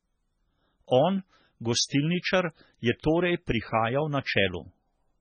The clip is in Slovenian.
On, gostilničar, je torej prihajal na čelu.